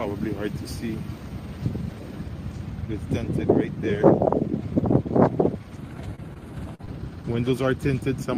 Probably hard to see. it's dented right there. Windows are tinted, some